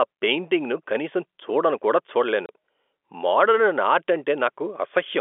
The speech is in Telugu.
పెయింటింగ్ను కనీసం చూడను కూడా చూడలేను, మోడరన్ ఆర్ట్ అంటే నాకు అసహ్యం.